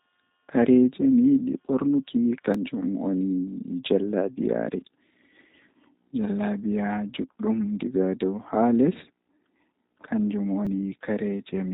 Ndikkinami babal jei mari leddeeji haakooji malla ndiyam jei takle Allah dow mi yaha mi waala haa hotel woonde ngam hotel kala ko woni totton fuu komi andi on, Amma